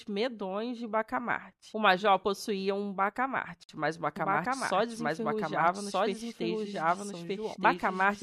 medonhos de bacamarte. O Major possuía um bacamarte, mas o bacamarte só desenferrujava nos festejos de São João. Bacamarte